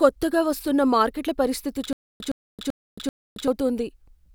కొత్తగా వస్తున్న మార్కెట్ల పరిస్థితి మొదలవుతోంది.